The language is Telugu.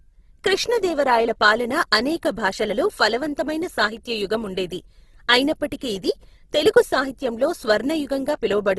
కృష్ణదేవరాయల పాలన అనేక భాషలలో ఫలవంతమైన సాహిత్య యుగం ఉండేది, అయినప్పటికీ ఇది తెలుగు సాహిత్యంలో స్వర్ణయుగంగా పిలువబడుతుంది.